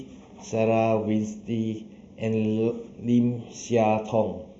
Sarah Winstedt and Lim Siah Tong